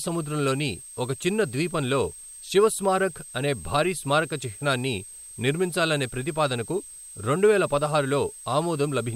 సముద్రంలోని ఒక చిన్న ద్వీపంలో శివ్ స్మారక్ అనే భారీ స్మారక చిహ్నాన్ని నిర్మించాలనే ప్రతిపాదనకు రెండువేల పదహారులో ఆమోదం